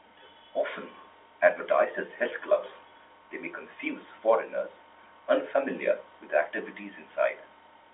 Often advertised as "health clubs", they may confuse foreigners unfamiliar with the activities inside.